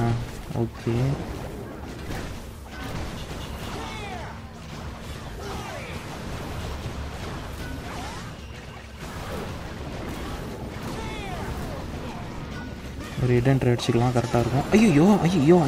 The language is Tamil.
ஓகே ஒரு ஹிடன் அடிச்சுக்கலாம் கரெக்டாக இருக்கும் ஐயோ ஐயோ